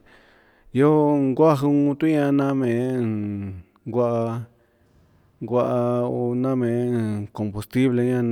yoo cua gian tian na mee gua guaha cuhu na mee combustible